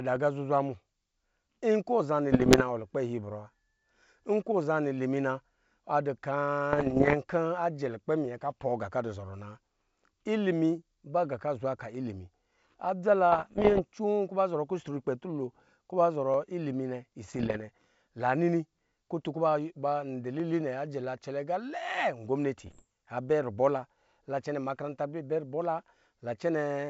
adɔ aga zuzwa mu nkɔ ɔzaa lilimi na ɔdɔ lukpɛ ayiibrɔ wa, nkɔ ɔ zaa lini mi na adɔ kaa nyɛ nkɔ ajɛ likpɛ minyɛ kɔ a pɔɔ nga kɔ adɔ zɔrɔ na wa, ilimi ba nga kɔ azwa ka ilimi adza la mmyɛ neoo kɔ ba zɔrɔ kusrukpɛ tulo kɔ ba zɔrɔ ilimi nɛ isa ilɛ la nini kutun kɔ ndilili ba isa ilɛ nɛ la cɛnɛ aga lɛɛ ngomineti abɛ rubɔ la, la cɛnɛ ma karanta ablɛ bɛ rubɔ la le cɛnɛ